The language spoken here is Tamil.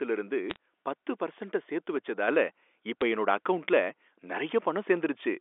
இருந்து பத்து பர்சண்ட்ட சேர்த்து வச்சதால இப்ப என்னோட அக்கவுண்ட்ல நறைய பணம் சேர்ந்துருச்சு.